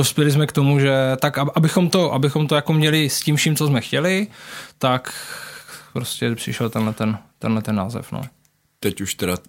dospěli jsme k tomu, že tak abychom to, abychom to jako měli s tím vším, co jsme chtěli, tak prostě přišel tenhle ten, tenhle ten název. No. Teď už teda